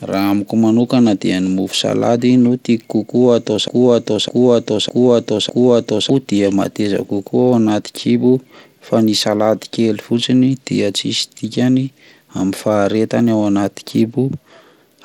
Raha amiko manokana dia ny mofo salady no tiako kokoa atao dia mateza kokoa ao anaty kibo, fa ny salady kely fotsiny dia tsisy dikany amin'ny faharetany ao anaty kibo